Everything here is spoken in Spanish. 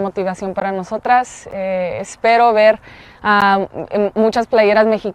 motivación para nosotras. Eh, espero ver Em, muchas playeras